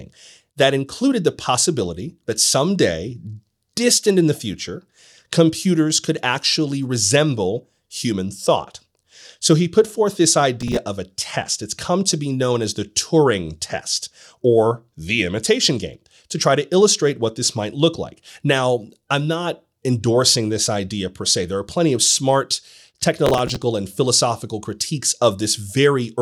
that included the possibility that someday, distant in the future, computers could actually resemble human thought. So he put forth this idea of a test. It's come to be known as the Turing test or the imitation game to try to illustrate what this might look like. Now, I'm not endorsing this idea per se. There are plenty of smart technological and philosophical critiques of this very